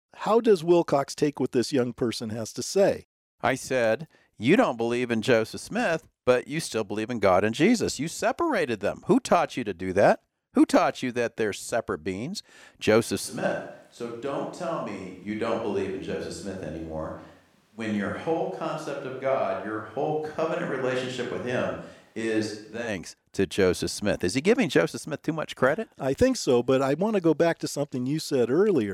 how does Wilcox take what this young person has to say? I said, you don't believe in Joseph Smith, but you still believe in God and Jesus. You separated them. Who taught you to do that? Who taught you that they're separate beings? Joseph Smith. So don't tell me you don't believe in Joseph Smith anymore. When your whole concept of God, your whole covenant relationship with Him is thanks to Joseph Smith. Is he giving Joseph Smith too much credit? I think so, but I want to go back to something you said earlier,